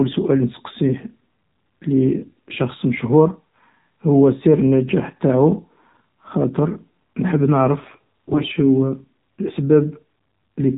سؤال نسقسيه لشخص مشهور هو سر النجاح أنتاعو خاطر نحب نعرف واش هو الأسباب اللي